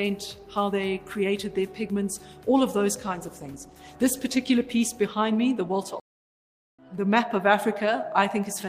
paint, how they created their pigments, all of those kinds of things. This particular piece behind me, the Walter the map of Africa, I think, is